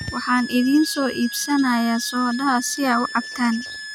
Waxaan idiin soo iibinayaa soodhaha si aad u cabtan